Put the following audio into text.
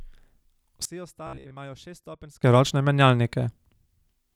Vsi ostali imajo šeststopenjske ročne menjalnike.